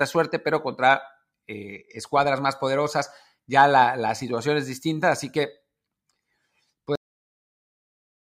suerte, pero contra eh, escuadras más poderosas ya la, situación es distinta, así que pues yo